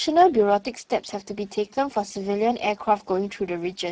additional bureaucratic steps have to be taken for civilian aircraft going through the region